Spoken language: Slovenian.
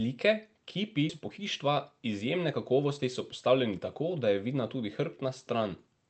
Slike, kipi kosi pohištva izjemne kakovosti so postavljeni tako, da je vidna tudi hrbtna stran.